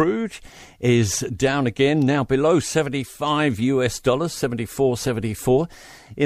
crude is down again now below 75 US dollars, 74.74. In